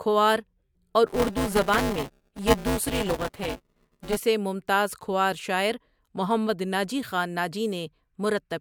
کھوار اور اردو زبان میں یہ دوسری لغت ہے جسے ممتاز کھوار شاعر محمد ناجی خان ناجی نے مرتب